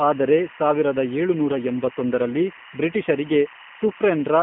ಆದರೆ ಸಾವಿರದ ಏಳುನೂರ ಎಂಬತ್ತೊಂದರಲ್ಲಿ ಬ್ರಿಟಿಷರಿಗೆ ಸುಫ್ರೆನ್ರ